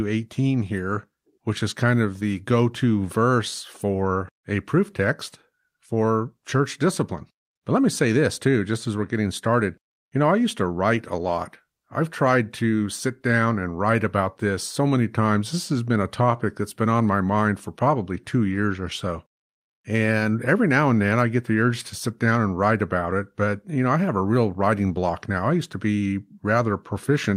18 here, which is kind of the go to verse for a proof text for church discipline. But let me say this too, just as we're getting started. You know, I used to write a lot. I've tried to sit down and write about this so many times. This has been a topic that's been on my mind for probably two years or so. And every now and then I get the urge to sit down and write about it. But, you know, I have a real writing block now. I used to be rather proficient